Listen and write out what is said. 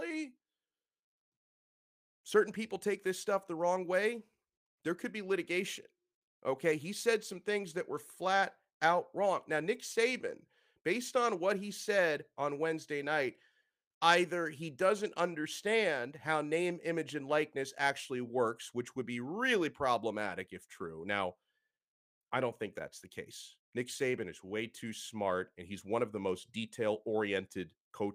certain people take this stuff the wrong way. There could be litigation. Okay, he said some things that were flat out wrong. Now, Nick Saban based on what he said on Wednesday night, either he doesn't understand how name, image, and likeness actually works, which would be really problematic if true. Now, I don't think that's the case. Nick Saban is way too smart, and he's one of the most detail oriented coaches